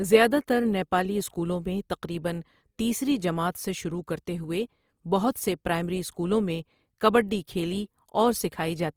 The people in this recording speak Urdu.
زیادہ تر نیپالی اسکولوں میں تقریباً تیسری جماعت سے شروع کرتے ہوئے بہت سے پرائمری اسکولوں میں کبڈی کھیلی اور سکھائی جاتی